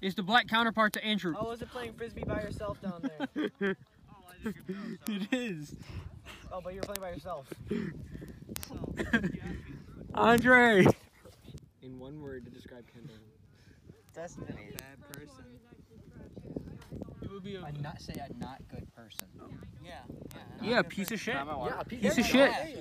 is the black counterpart to Andrew. Oh, is it playing frisbee by yourself down there? oh, it is. Oh, but you're playing by yourself. Andre! in one word to describe Kendall? Destiny. A bad person. It would be a. I'd not say a not good person. Oh. Yeah. Yeah. Yeah, a piece of shit. Yeah, piece, of shit.